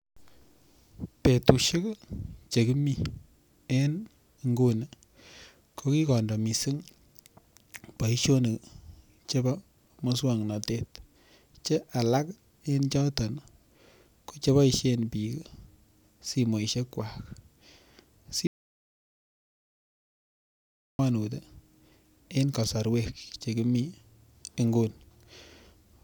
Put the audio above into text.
Betushek chekimii eng nguni ko kikondo mising boishonik chebo muswongnotet che alak eng choton kochepoishen biik simoshek kwach komonut eng kosorwek chekimi nguni